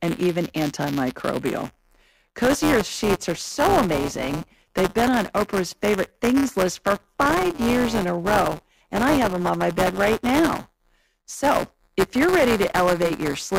and even antimicrobial. Cozy Earth sheets are so amazing. They've been on Oprah's favorite things list for five years in a row, and I have them on my bed right now. So, if you're ready to elevate your